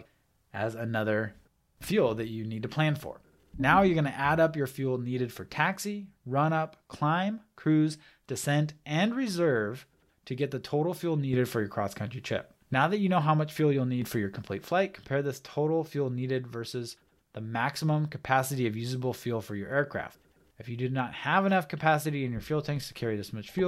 as another fuel that you need to plan for. Now you're going to add up your fuel needed for taxi, run up, climb, cruise, descent, and reserve to get the total fuel needed for your cross country trip. Now that you know how much fuel you'll need for your complete flight, compare this total fuel needed versus the maximum capacity of usable fuel for your aircraft. If you do not have enough capacity in your fuel tanks to carry this much